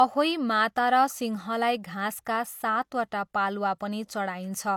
अहोई माता र सिंहलाई घाँसका सातवटा पालुवा पनि चढाइन्छ।